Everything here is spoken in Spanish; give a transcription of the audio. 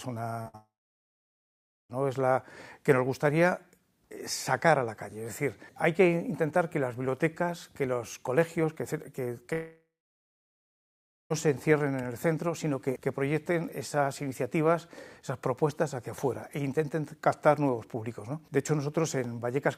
una ¿no? Es la que nos gustaría sacar a la calle. Es decir, hay que intentar que las bibliotecas, que los colegios que, que, se encierren en el centro, sino que, proyecten esas iniciativas, esas propuestas hacia afuera e intenten captar nuevos públicos. De hecho, nosotros en Vallecas